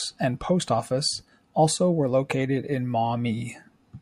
and post office also were located in Maumee.